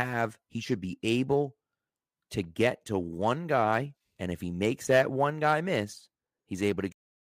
have, he should be able to get to one guy, and if he makes that one guy miss, he's able to